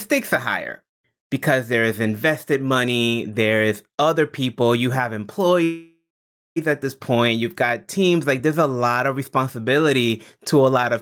stakes are higher because there is invested money, there is other people, you have employees at this point, you've got teams, like there's a lot of responsibility to a lot of